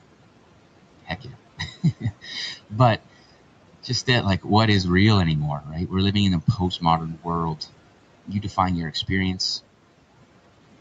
heck yeah. but just that, like, what is real anymore, right? We're living in a postmodern world. You define your experience,